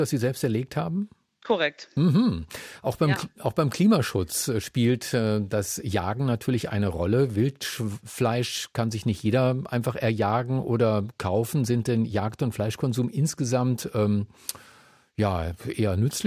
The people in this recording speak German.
das Sie selbst erlegt haben? Korrekt. Mhm. Auch, beim, ja. auch beim Klimaschutz äh, spielt äh, das Jagen natürlich eine Rolle. Wildfleisch kann sich nicht jeder einfach erjagen oder kaufen. Sind denn Jagd und Fleischkonsum insgesamt ähm, ja, eher nützlich